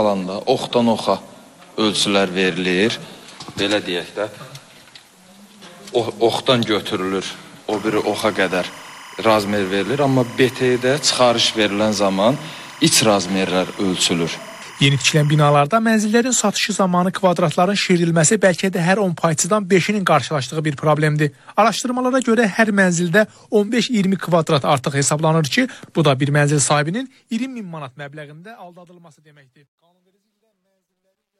alanda oxdan oxa ölçülər verilir. Belə deyək də, oxdan götürülür o biri oxa qədər razmer verilir, amma BT-də çıxarış verilən zaman iç razmerlər ölçülür. Yeni tikilən binalarda mənzillərin satışı zamanı kvadratların şişirilməsi bəlkə də hər 10 payçıdan 5-inin qarşılaşdığı bir problemdir. Araşdırmalara görə hər mənzildə 15-20 kvadrat artıq hesablanır ki, bu da bir mənzil sahibinin 20 min manat məbləğində aldadılması deməkdir. Qanunvericiliklə mənzillərin